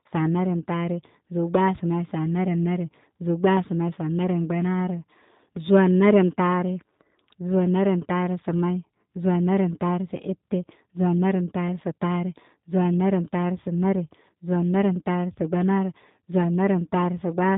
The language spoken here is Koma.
sa naren taare, zūūgbasamay sa narenare, zūūgbasamay sa narengbanarə, zūūarentance zūūarentaare sa may, zūūaren taare sa etu, zūū anerentaare sa taaru zūū a rentaare sanare, zūū an aren taare sa gbanarə, zūū anaren taare sa